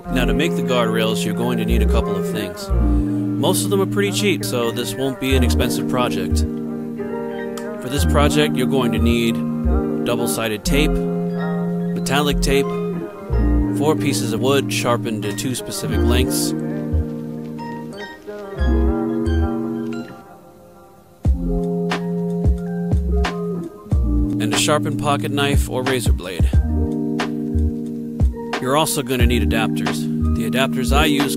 Now to make the guardrails, you're going to need a couple of things. Most of them are pretty cheap, so this won't be an expensive project. For this project, you're going to need double-sided tape, metallic tape, four pieces of wood sharpened to two specific lengths, and a sharpened pocket knife or razor blade. You're also going to need adapters. The adapters I use